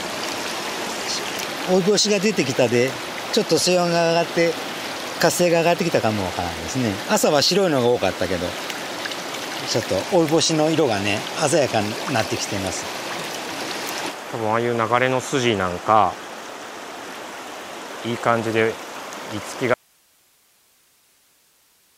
大拍しが出てきたでちょっと水温が上がって活性が上がってきたかもわからないですね朝は白いのが多かったけどちょっと追い星の色がね鮮やかになってきています多分ああいう流れの筋なんかいい感じでいつきが